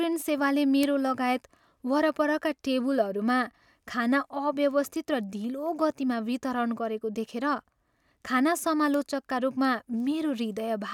सेवाले मेरो लगायत वरपरका टेबुलहरूमा खाना अव्यवस्थित र ढिलो गतिमा वितरण गरेको देखेर खाना समालोचकका रूपमा मेरो हृदय